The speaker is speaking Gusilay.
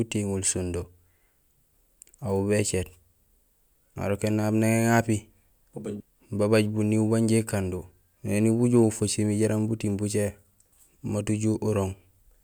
utiŋul sindo aw bécét marok énaab néni éŋapi babaj buniiw banja ékando éni bujoow fasimi jaraam butiiŋ bucé mat uju urooŋ